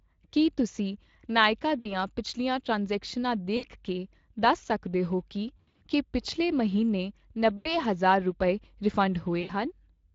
ਕੀ ਤੁਸੀਂਂ ਨਾਇਕਾ ਦੀਆਂ ਪਿਛਲੀਆਂ ਟ੍ਰਾਂਜ਼ੈਕਸ਼ਨਾਂ ਦੇਖ ਕੇ ਦੱਸ ਸਕਦੇ ਹੋ ਕੀ ਕੀ ਪਿਛਲੇ ਮਹੀਨੇ ਨੱਬੇ ਹਜ਼ਾਰ ਰੁਪਏ, ਰਿਫੰਡ ਹੋਏ ਹਨ?